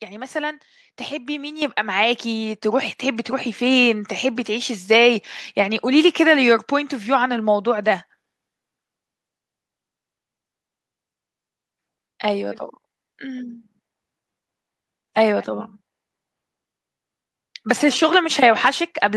يعني مثلا تحبي مين يبقى معاكي تروحي تحبي تروحي فين تحبي تعيشي ازاي يعني قولي لي كده your point of view عن الموضوع ده ايوه طبعا أمم. ايوه طبعا بس الشغل مش هيوحشك قبل